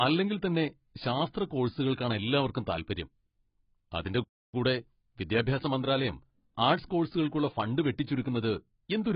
അല്ലെങ്കിൽ തന്നെ ശാസ്ത്ര കോഴ്സുകൾക്കാണ് എല്ലാവർക്കും താല്പര്യം, അതിൻ്റെ കൂടെ വിദ്യാഭ്യാസ മന്ത്രാലയം ആർട്ട്സ് കോഴ്സുകൾക്കുള്ള ഫണ്ട് വെട്ടിച്ചുരുക്കുന്നത് എന്തൊരു